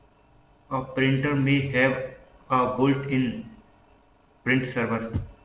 A printer may have a built-in print server.